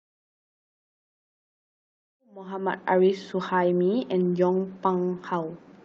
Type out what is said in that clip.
Jeremy Monteiro Mohammad Arif Suhaimi and Yong Pung How